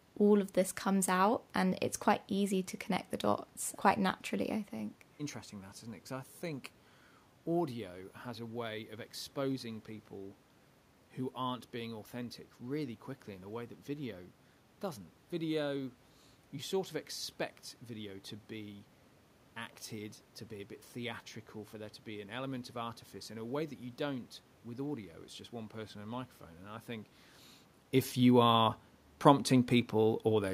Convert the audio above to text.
all of this comes out and it's quite easy to connect the dots quite naturally, I think. Interesting, that, isn't it? Because I think audio has a way of exposing people who aren't being authentic really quickly in a way that video doesn't. Video, you sort of expect video to be acted, to be a bit theatrical, for there to be an element of artifice in a way that you don't with audio. It's just one person and microphone. And I think if you are prompting people or they're